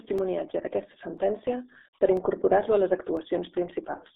testimoniatge d'aquesta sentència per incorporar-lo a les actuacions principals.